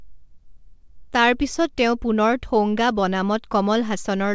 তাৰপিছত তেওঁ পুনৰ থৌংগা বনামত কমল হাসানৰ